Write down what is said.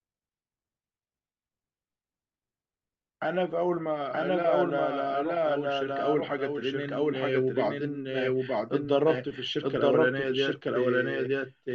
أنا في أول ما لا لا لا رحت أول شركة أول حاجة تريننج وبعدين اتدربت في الشركة الأولانية ديت